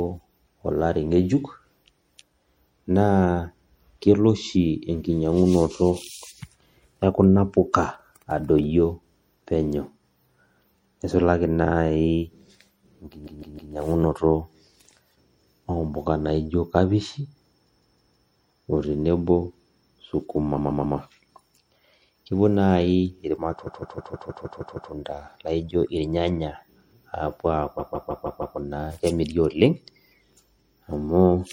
olari ng'ejuk, naa kelo oshi enkinyang'unoto ekuna puka adoyio penyo. Nisulaki nai enkinyang'unoto ompuka naijo kapishi,o tenebo sukuma. Kepuo nai irmatunda laijo irnyanya apuo aku naa kemiri oleng, amu